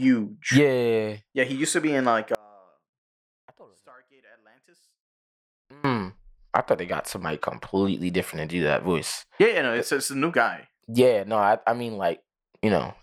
huge. Yeah. Yeah, he used to be in like Mm. I thought they got somebody completely different to do that voice. Yeah, yeah, no, it's it's a new guy. Yeah, no, I I mean like, you know,